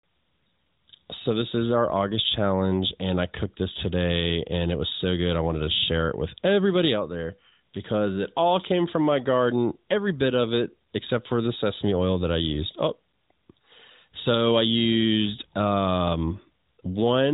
So this is our August challenge, and I cooked this today, and it was so good. I wanted to share it with everybody out there because it all came from my garden, every bit of it, except for the sesame oil that I used. Oh, so I used um, one